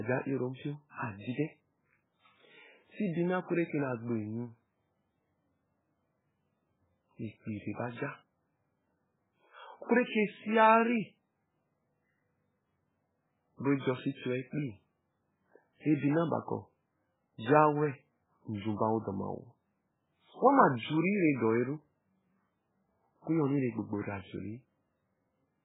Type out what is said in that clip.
ja i-o-ro mpio. adi-de sibina oku rɛ na’a gbo enu, mɛ ekpii rɛ ba ja. Oku rɛ si-ari ɔbɔ ejor sɛ chua ekpii, rɛ binaba kɔ ja-a wɛ, nju baa dɔma. wɔ? Owa mɔ ajuri rɛ doiru, oku ayoni nɛ gbogbori asjuri.